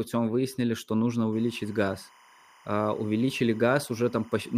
путем выяснили, что нужно увеличить газ. А, увеличили газ уже там,